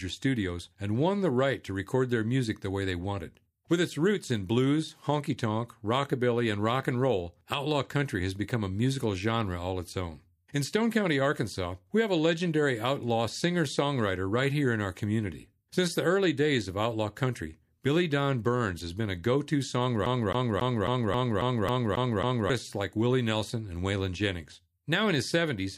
studios and won the right to record their music the way they wanted. With its roots in blues, honky tonk, rockabilly, and rock and roll, outlaw country has become a musical genre all its own. In Stone County, Arkansas, we have a legendary outlaw singer songwriter right here in our community. Since the early days of outlaw country, Billy Don Burns has been a go to songwriter artists like Willie Nelson and Waylon Jennings. Now in his 70s,